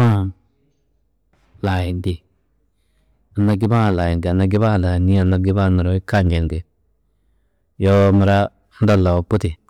giba-ã lahayindi. Anna giba-ã lahayindi, anna giba-ã lahanîe, anna giba-ã nuro hi ka njendi. Yoo mura, unda lau budi